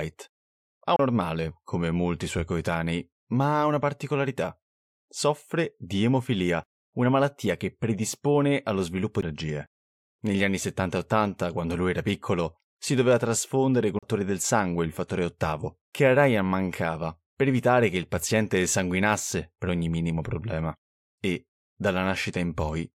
White. Ha normale, come molti suoi coetanei, ma ha una particolarità. Soffre di emofilia, una malattia che predispone allo sviluppo emorragie. Negli anni 70 e 80, quando lui era piccolo, si doveva trasfondere con fattore del sangue, il fattore ottavo, che a Ryan mancava, per evitare che il paziente sanguinasse per ogni minimo problema. E, dalla nascita in poi,